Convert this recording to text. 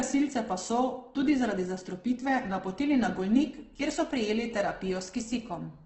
gasilce pa so, tudi zaradi zastrupitve, napotili na Golnik, kjer so prejeli terapijo s kisikom.